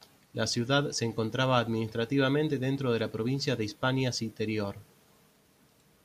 La ciudad se encontraba administrativamente dentro de la provincia de Hispania Citerior.